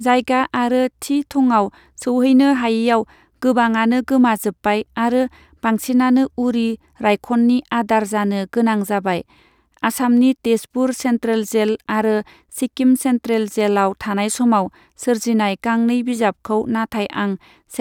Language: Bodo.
जायगा आरो थि थङाव सौहैनो हायैआव गोबाङानो गोमा जोब्बाय आरो बांसिनानो उरि रायखननि आदार जानो गोनां जाबाय आसामनि तेजपुर सेंट्रल जेल आरो सिक्किम सेंट्रल जेल आव थानाय समाव सोरजिनाय गांनै बिजाबखौ नाथाय आं